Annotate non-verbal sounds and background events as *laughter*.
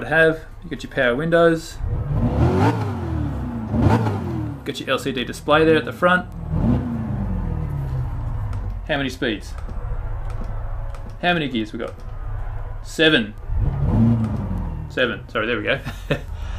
have. You got your power windows, Got your LCD display there at the front. How many speeds? How many gears we got? Seven. Seven. Sorry, there we go. *laughs*